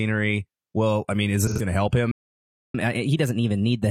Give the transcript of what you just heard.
scenery. Well, I mean, is this going to help him? Uh, he doesn't even need the help,